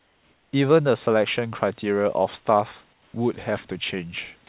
even the selection criteria of staff would have to change